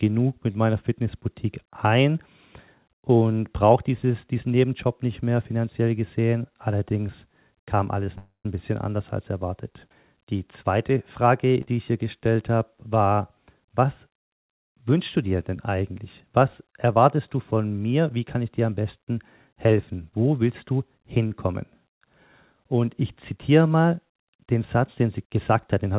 genug mit meiner Fitnessboutique ein und braucht dieses, diesen Nebenjob nicht mehr finanziell gesehen. Allerdings kam alles ein bisschen anders als erwartet. Die zweite Frage, die ich hier gestellt habe, war, was wünschst du dir denn eigentlich? Was erwartest du von mir? Wie kann ich dir am besten helfen? Wo willst du hinkommen? Und ich zitiere mal den Satz, den sie gesagt hat, den habe